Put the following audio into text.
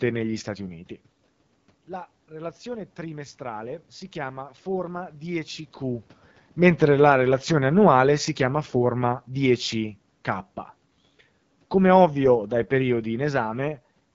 negli Stati Uniti. La relazione trimestrale si chiama forma 10Q, mentre la relazione annuale si chiama forma 10K. Come ovvio dai periodi in esame,